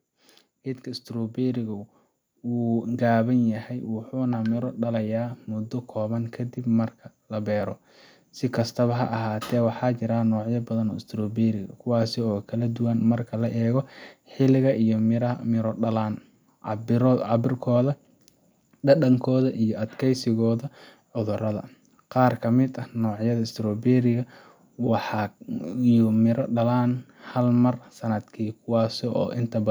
Geedka Strawberry ga wuu gaaban yahay, wuxuuna miro dhalayaa muddo kooban kadib marka la beero. Si kastaba ha ahaatee, waxaa jira noocyo badan oo Strawberry ah, kuwaas oo kala duwan marka loo eego xilliga ay miro dhalaan, cabbirkooda, dhadhankooda, iyo adkeysigooda cudurrada. Qaar ka mid ah noocyada Strawberry ga waxay miro dhalaan hal mar sannadkii, kuwaasoo inta